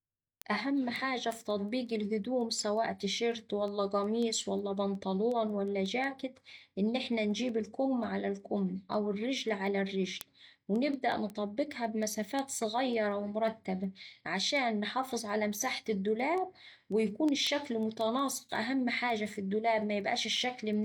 أهم حاجة في تطبيق الهدوم سواء تيشيرت ولا قميص ولا بنطلون ولا جاكيت، إن إحنا بنجيب الكم على الكم أو الرجل على الرجل ونبدأ نطبقها بمسافات صغيرة ومُرتبة عشان نحافظ على مساحة الدولاب ويكون الشكل متناسق أهم حاجة في الدولاب ميبقاش الشكل